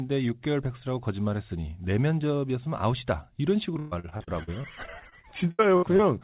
6개월 백수라고 거짓말했으니 내 면접이었으면 아웃이다. 이런 식으로 말을 하더라고요. 진짜요. 그냥 네.